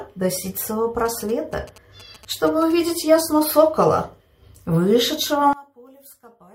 до ситцевого просвета, чтобы увидеть ясно сокола, вышедшего на поле вскопать